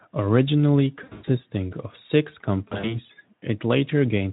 Originally consisting of six companies, it later gained